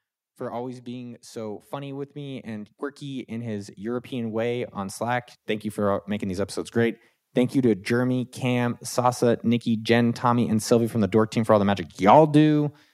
for always being so funny with me and quirky in his European way on Slack. Thank you for making these episodes great. Thank you to Jeremy, Cam, Sasa, Nikki, Jen, Tommy, and Sylvie from the Dork team for all the magic y'all do.